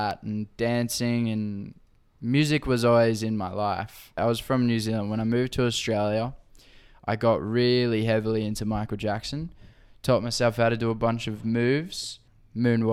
that, and dancing and music was always in my life. I was from New Zealand. When I moved to Australia, I got really heavily into Michael Jackson taught myself how to do a bunch of moves, moonwalked